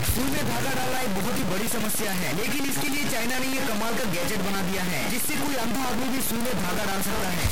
सुई में धागा डालना एक बहुत ही बड़ी समस्या है लेकिन इसके लिए चाइना ने ये कमाल का गैजेट बना दिया है जिससे कोई अंधा आदमी भी सुई में धागा डाल सकता है